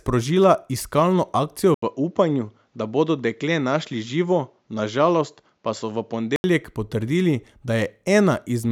sprožila iskalno akcijo v upanju, da bodo dekle našli živo, na žalost pa so v ponedeljek potrdili, da je ena izmed